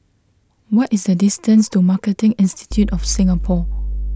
what is the distance to Marketing Institute of Singapore